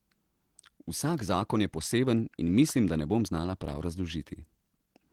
Vsak zakon je poseben in mislim, da ne bom znala prav razložiti.